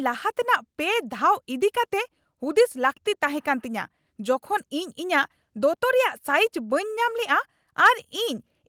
ᱞᱟᱦᱟᱛᱮᱱᱟᱜ ᱯᱮ ᱫᱷᱟᱣ ᱤᱫᱤ ᱠᱟᱛᱮᱜ ᱦᱩᱫᱤᱥ ᱞᱟᱹᱠᱛᱤ ᱛᱟᱦᱮᱸᱠᱟᱱ ᱛᱤᱧᱟᱹ ᱡᱚᱠᱷᱚᱱ ᱤᱧ ᱤᱧᱟᱹᱜ ᱫᱚᱛᱚ ᱨᱮᱭᱟᱜ ᱥᱟᱭᱤᱡᱽ ᱵᱟᱹᱧ ᱧᱟᱢ ᱞᱮᱜᱼᱟ ᱟᱨ ᱤᱧ